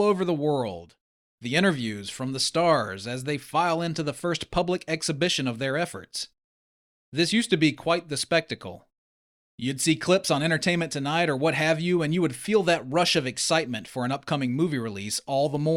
over the world, the interviews from the stars as they file into the first public exhibition of their efforts. This used to be quite the spectacle, You'd see clips on Entertainment Tonight or what have you, and you would feel that rush of excitement for an upcoming movie release all the